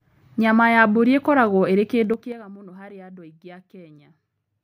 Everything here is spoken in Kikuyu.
Nyama ya mbũri ĩkoragwo ĩrĩ kĩndũ kĩega mũno harĩ andũ aingĩ a Kenya.